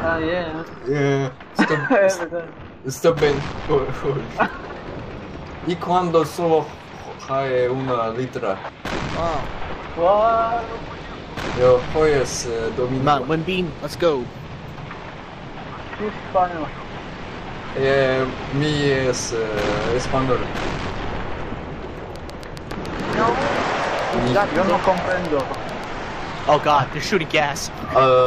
Ah, uh, yeah. Yeah. Stop. stop ben. y cuando solo hay una litra. Wow. What? Yo, Hoyas, uh, Dominic. Man, one beam, let's go. Español. Eh, mi es uh, español. No. Mi, yo no comprendo. Oh god, they're shooting gas.